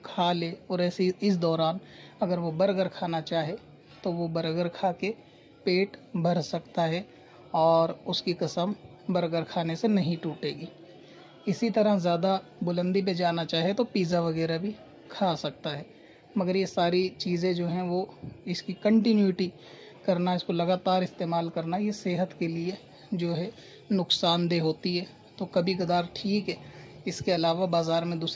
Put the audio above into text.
खा ले और ऐसे इस दौरान अगर वो बर्गर खाना चाहे तो वो बर्गर खा के पेट भर सकता है और उसकी कसम बर्गर खाने से नहीं टूटेगी इसी तरह ज़्यादा बुलंदी पे जाना चाहे तो पिज़्ज़ा वगैरह भी खा सकता है मगर ये सारी चीज़ें जो हैं वो इसकी कंटिन्यूटी करना इसको लगातार इस्तेमाल करना ये सेहत के लिए जो है नुकसानदेह होती है तो कभी कदार ठीक है इसके अलावा बाज़ार में दूसरी